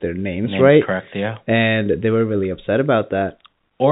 their names, names right. Correct. Yeah. And they were really upset about that or